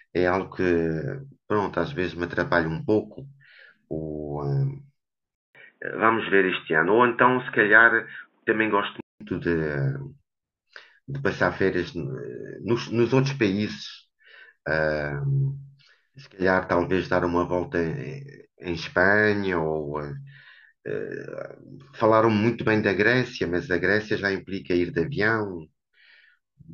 é algo que, pronto, às vezes me atrapalha um pouco. Ou, eh, vamos ver este ano. Ou então, se calhar, também gosto muito de de passar férias eh, nos, nos outros países. ah, se calhar, talvez dar uma volta em, em Espanha ou eh, eh, falaram muito bem da Grécia, mas a Grécia já implica ir de avião.